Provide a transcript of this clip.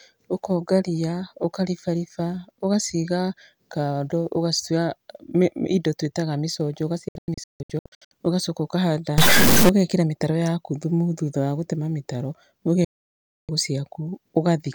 ũkonga ria, ũkaribariba, ũgaciga kando, ũgacioya indo twĩtaga mĩconjo, ũgaciara mĩconjo, ũgacoka ũkahanda, ũgekĩra mĩtaro yaku thumu thutha wa gũtema mĩtaro. Ũgekĩra mbegũ ciaku, ũgathika,